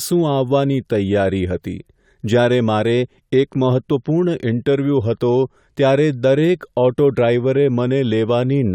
આંસુ આવવાની તૈયારી હતી જ્યારે મારે એક મહત્ત્વપૂર્ણ ઇન્ટરવ્યૂ હતો ત્યારે દરેક ઓટો ડ્રાઈવરે મને લેવાની